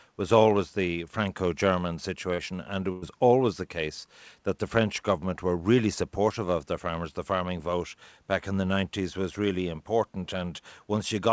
was always the Franco German situation, and it was always the case that the French government were really supportive of their farmers. The farming vote back in the 90s was really important, and once you got